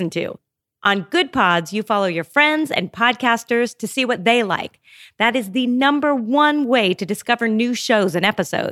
to. On Goodpods, you follow your friends and podcasters to see what they like. That is the number one way to discover new shows and episodes.